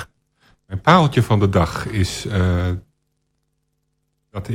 Mijn pareltje van de dag is eh, dat